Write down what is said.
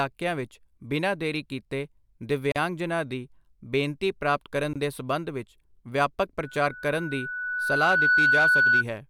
ਇਲਾਕੀਆਂ ਵਿੱਚ ਬਿਨਾ ਦੇਰੀ ਕੀਤੇ ਦਿੱਵਯਾਂਗਜਨਾਂ ਦੀ ਬੇਨਤੀ ਪ੍ਰਾਪਤ ਕਰਨ ਦੇ ਸਬੰਧ ਵਿੱਚ ਵਿਆਪਕ ਪ੍ਰਚਾਰ ਕਰਨ ਦੀ ਸਲਾਹ ਦਿੱਤੀ ਜਾ ਸਕਦੀ ਹੈ।